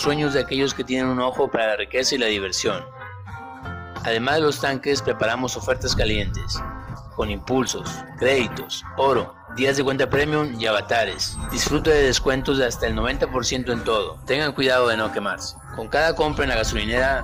sueños de aquellos que tienen un ojo para la riqueza y la diversión. Además de los tanques, preparamos ofertas calientes, con impulsos, créditos, oro, días de cuenta premium y avatares. Disfruta de descuentos de hasta el 90% en todo. Tengan cuidado de no quemarse. Con cada compra en la gasolinera